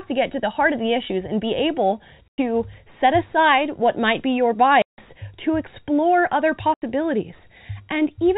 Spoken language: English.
to get to the heart of the issues and be able to set aside what might be your bias to explore other possibilities. And even